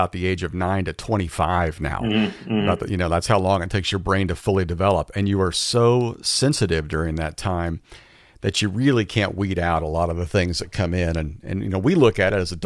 the age of 9 to 25 now mm-hmm. the, you know that's how long it takes your brain to fully develop and you are so sensitive during that time that you really can't weed out a lot of the things that come in and and you know we look at it as